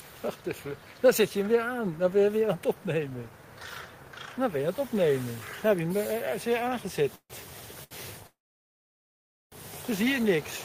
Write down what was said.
Wacht even. Dan zet je hem weer aan. Dan ben je weer aan het opnemen. Dan ben je aan het opnemen. Dan heb je hem weer eh, eh, aangezet. Dan zie je niks.